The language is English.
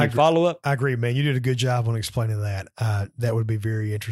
follow up? I agree, man. You did a good job on explaining that. Uh, that would be very